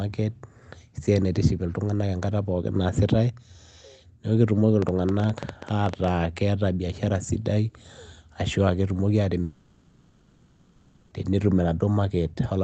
market esiai naitiship iltung'anak enkata pookin naasitae neku ketumoki iltung'anak ataa keeta biashara sidai ashua ketumoki atimirisho tenetum enaduo market